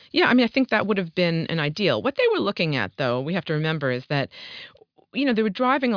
Yeah, I mean, I think that would have been an ideal. What they were looking at, though, we have to remember is that you know, they were driving